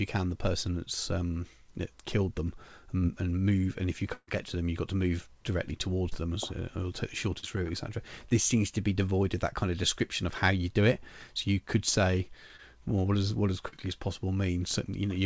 you can the person that's um, that killed them and, and, move. And if you can't get to them, you've got to move directly towards them as uh, the shortest route, etc. This seems to be devoid of that kind of description of how you do it. So you could say, well, what does what as quickly as possible mean? So, you know, you